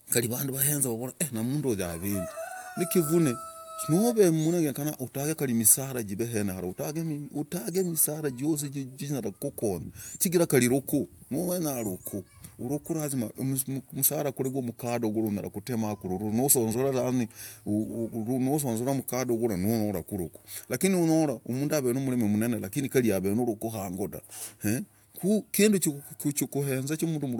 kari vandu vahenza vavora eeeh numunduyu avendi nikivuni move mmurimi genyekana utage kari imisara. jive henehara utage misara josi jinyara kokokonya chigira kari ruku. nuwenya ruku uruku lazima umusara kuri gwumkado gura unyara kotema nusunzura yaani nusunzura mkado gura onyuraku uruku. lakini onyora avenumrimi umnene lakini avenurukh hango dah kukindu chokohenza chumundu